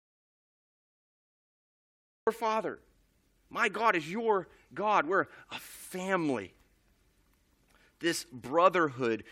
Father. Father. My God is your God. We're a family this brotherhood